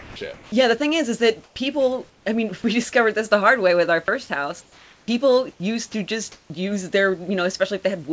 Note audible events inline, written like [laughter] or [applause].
handkerchief. Yeah, the thing is, is that people, I mean, [laughs] we discovered this the hard way with our first house. People used to just use their, you know, especially if they had